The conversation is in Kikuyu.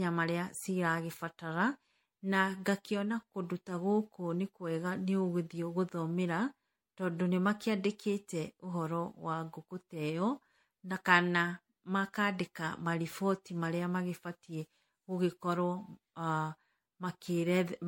marĩa ciragĩbatara, na ngakĩona kũndũ ta gũkũ nĩ kwega nĩũgũthiĩ gũthomera, tondũ nĩ makĩandĩkĩte ũhoro wa ngũkũ ta ĩo, na kana makandĩka mariboti marĩa magĩbatiĩ gũgĩkorwo